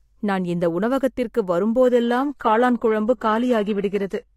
நான் இந்த உணவகத்திற்கு வரும் போதெல்லாம் காளான் குழம்பு காலி ஆகிவிடுகிறது